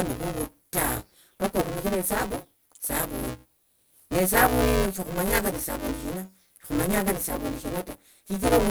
vuvwo tawe paka orumishire esavu esavuni nesavuni yino shikhumanyanga ni savuni shina khumanyanga ni savuni shina ta shichira